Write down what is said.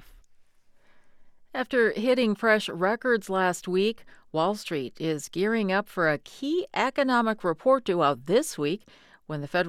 After hitting fresh records last week, Wall Street is gearing up for a key economic report due out this week when the Federal